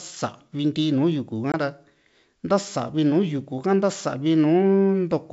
ntasavi ntii nùù yuku ha´ra ntasavi nùù yuku ha ntasavi nùù ntoko